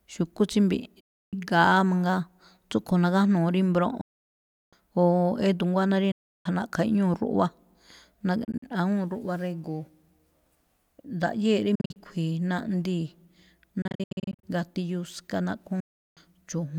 xu̱kú tsí mbiꞌ-tsí ga̱á mangaa, tsúꞌkho̱ nagájnuu rí mbroꞌon o édo nguáná rí na̱ꞌkha̱ iꞌñúu ruꞌwa, na- awúun ruꞌwa rego̱o̱, ndaꞌyée̱ rí mi̱khui̱i̱, naꞌndii̱ ná rí gati yuska, naꞌkhúu̱n